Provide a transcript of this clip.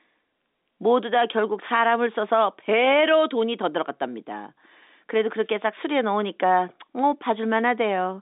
모두 다 결국 사람을 써서 배로 돈이 더 들어갔답니다. 그래도 그렇게 싹 수리해 놓으니까 뭐 어, 봐줄만 하대요.